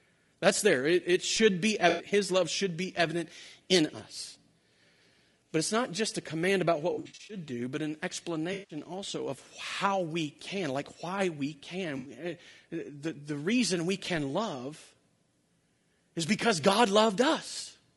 That's there. It, it should be evident. His love should be evident in us. But it's not just a command about what we should do, but an explanation also of how we can, like why we can. eh, the, the reason we can love is because God loved us.